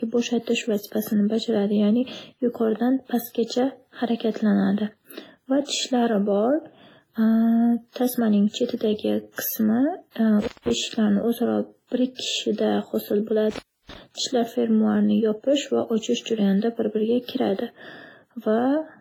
bo'shatish vazifasini bajaradi ya'ni yuqoridan pastgacha harakatlanadi va tishlari bor. Tasmaning chetidagi qismi teshiklarni o'zaro birikishida hosil bo'ladi. Tishlar fermoarni yopish va ochish jarayonida bir-biriga kiradi va